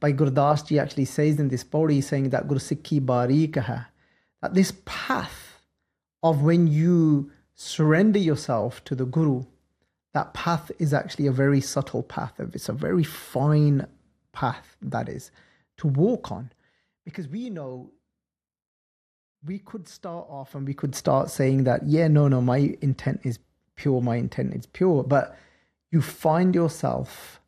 Bhai Gurdas Ji actually says in this pori, saying that Gursikhi Bari Kaha, that this path of when you surrender yourself to the Guru, that path is actually a very subtle path. It's a very fine path, that is, to walk on. Because we know we could start off and we could start saying that, yeah, no, no, my intent is pure, my intent is pure. But you find yourself